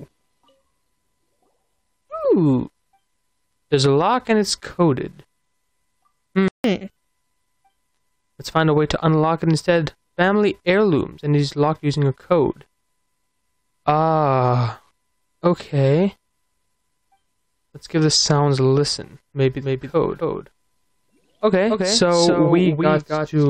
Ooh. There's a lock and it's coded. Hmm. Let's find a way to unlock it instead. Family heirlooms, and it's locked using a code. Ah, okay. Let's give the sounds a listen. Maybe the code. Okay, so we got